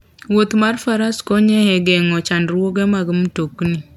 Wuoth mar Faras konyo e geng'o chandruoge mag mtokni.